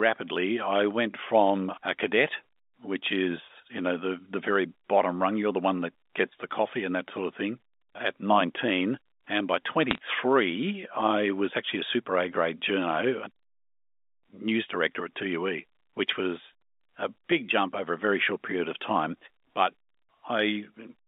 rapidly. I went from a cadet, which is, you know, the, the very bottom rung. You're the one that gets the coffee and that sort of thing at 19. And by 23, I was actually a super A grade journo, news director at 2UE, which was a big jump over a very short period of time. But I